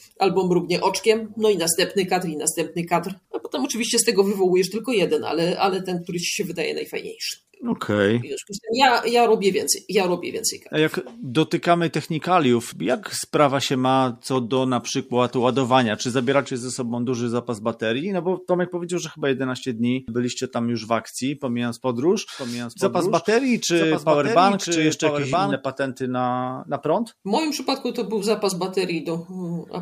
albo mrugnie oczkiem, no i następny kadr i następny kadr. Potem oczywiście z tego wywołujesz tylko jeden, ale, ale ten, który ci się wydaje najfajniejszy. Okej. Okay. Ja, ja robię więcej, ja robię więcej. A jak dotykamy technikaliów, jak sprawa się ma co do na przykład ładowania? Czy zabieracie ze sobą duży zapas baterii? No bo Tomek powiedział, że chyba 11 dni byliście tam już w akcji, pomijając podróż. Zapas baterii, czy powerbank, czy jeszcze jakieś inne patenty na, na prąd? W moim przypadku to był zapas baterii do mm,